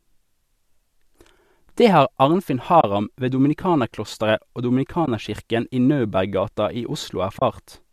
Det har Arnfinn Haram ved dominikanerklosteret og dominikanerkirken i Neuberggata i Oslo erfart.